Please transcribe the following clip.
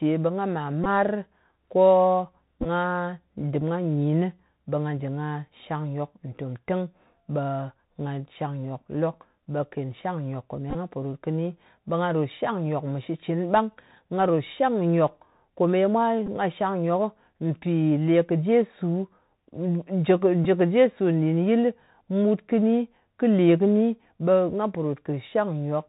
ce ɓe nga mar-mar ko nga dɨm nga nyinɨ ɓe nga jɨ nga shangnyòk ntòm tɨng ɓe nga shang nyok lok. Ɓe kèn shangnyòk kòme nga pò ròt kɨni, ɓe nga ròt shangnyòk mɨ shitcɨn ɓang. Nga ròt shang kɨ nyòk mpì lè kɨ Jesu. Jɨ kɨ, jɨ kɨ Jesu nɗin yɨlɨ, mut kɨni, kɨ lè kɨni ɓe nga pò ròt kɨ shang kɨ nyok